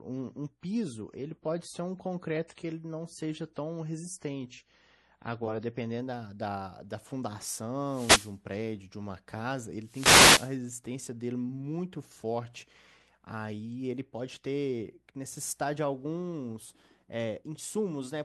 um, um piso, ele pode ser um concreto que ele não seja tão resistente. Agora, dependendo da, da, da fundação de um prédio, de uma casa, ele tem que ser uma a resistência dele muito forte. Aí ele pode ter necessidade de alguns é, insumos, né?